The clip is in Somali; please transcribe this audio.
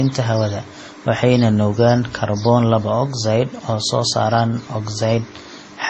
hawada, waxayna nuugaan kaarboon laba ogsayd oo soo saaraan ogsayd